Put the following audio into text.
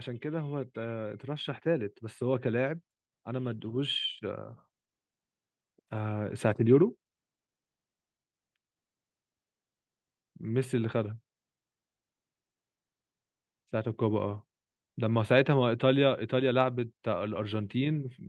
عشان كده هو ات- اترشح ثالث بس هو كلاعب انا ما ادهوش آه، ساعة اليورو ميسي اللي خدها ساعة الكوبا اه لما ساعتها ما ايطاليا ايطاليا لعبت الارجنتين